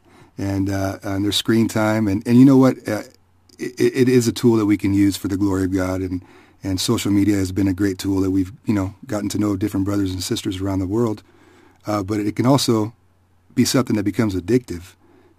and, uh, and their screen time. And, and you know what? Uh, it, it is a tool that we can use for the glory of God. And and social media has been a great tool that we've you know gotten to know different brothers and sisters around the world uh, but it can also be something that becomes addictive